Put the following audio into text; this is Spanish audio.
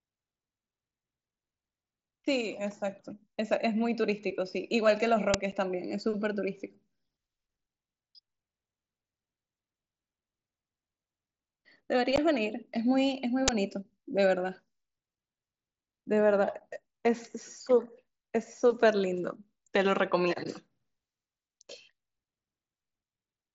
sí, exacto. Esa- Es, muy turístico, sí. Igual que Los Roques también, es súper turístico. Deberías venir, es muy, es muy bonito, de verdad. De verdad, es su- es súper lindo. Te lo recomiendo.